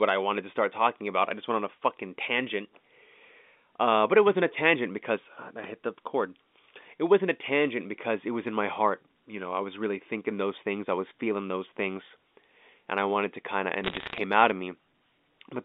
what I wanted to start talking about. I just went on a fucking tangent, uh, but it wasn't a tangent because ah, I hit the chord. It wasn't a tangent because it was in my heart. You know, I was really thinking those things. I was feeling those things and I wanted to kind of, and it just came out of me. But